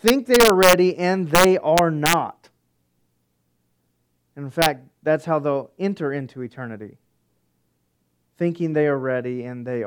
think they are ready and they are not. In fact, that's how they'll enter into eternity, thinking they are ready and they